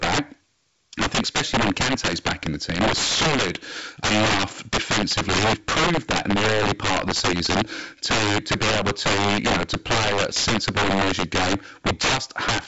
back I think, especially when Kante's back in the team, we're solid enough defensively. We've proved that in the early part of the season to to be able to you know to play a sensible and measured game. We just have